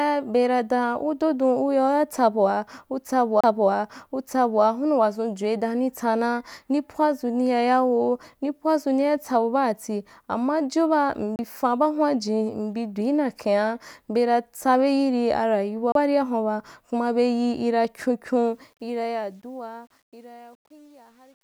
beira dan udodun uyau yatsa buaha utsa bu hunnu wazu a jo i dan nitsana, ni pwazu ni ya yawo, ni pwazu niya tsabubaati, amma jo baa mbi fan baa hun’a jin mbidui inyakhen’a, bera tsabe yirī arayuwa baarìa hun’a ba, kuma be yi ira kyonkyon, ira ya dua, ira ya kungiya har kai gaa ika